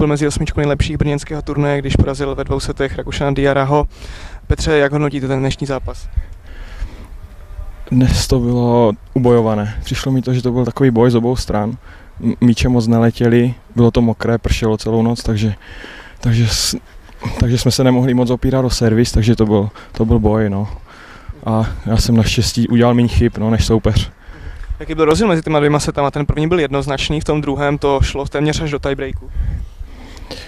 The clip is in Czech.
mezi osmičku nejlepších brněnského turnaje, když porazil ve dvou setech Rakušana Diaraho. Petře, jak hodnotíte ten dnešní zápas? Dnes to bylo ubojované. Přišlo mi to, že to byl takový boj z obou stran. Míče moc neletěli, bylo to mokré, pršelo celou noc, takže, takže, takže jsme se nemohli moc opírat o servis, takže to byl, to byl boj. No. A já jsem naštěstí udělal méně chyb no, než soupeř. Jaký byl rozdíl mezi těma dvěma setama? Ten první byl jednoznačný, v tom druhém to šlo téměř až do tiebreaku.